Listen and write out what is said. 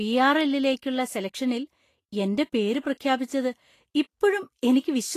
PRL .ലേക്കുള്ള സെലക്ഷനില്‍ എന്‍റെ പേര് പ്രഖ്യാപിച്ചത് ഇപ്പഴും എനിക്ക്